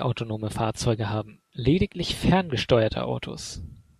autonome Fahrzeuge haben, lediglich ferngesteuerte Autos.